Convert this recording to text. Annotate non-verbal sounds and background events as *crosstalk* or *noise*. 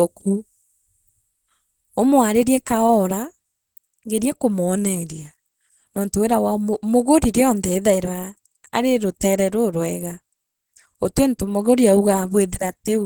oku. umwaririe kaura geenia kumwoneria nontu *hesitation* muguri riu rionthe eethainwa ari ari rutere rurwega guti untu muguri augaa withira tiu